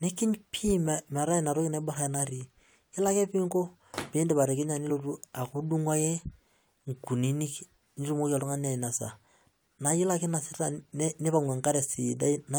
nikiny pii metaa inatoki natii iyolo ake ake pikiny peaku ilo ake nitumoki oltungani ainosa nioangu enkare sidai